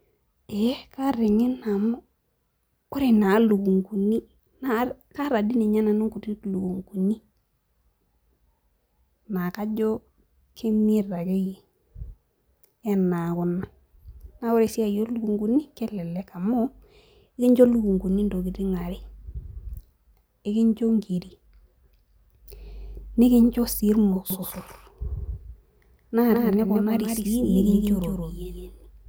ee kaata engeno amu ore naa ilukunkuni naa, kaata dii ninye nanu inkuti lukunkuni naa kajo, kemiet akeyie aanaa kuna. naa ore esiai o lukunkuni naa kelelk amu ekinch ilukunkuni ntokitin are, ekincho nkiri, nikincho sii ilosor. naa teneponari sii nikincho ropiyiani.